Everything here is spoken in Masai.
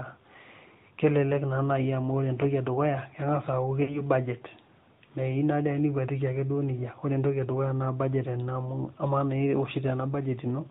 kelelek naa naji amu ore entoki edukuya kengas aaku keyieu budget. Meyieu naa ake nikwetiki ake duo nejia ,keyieu naa ore entoki edukuya naa budget ama naa iwoshito ena budget ino